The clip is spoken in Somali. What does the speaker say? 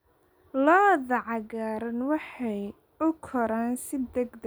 Lo'da cagaaran waxay u koraan si degdeg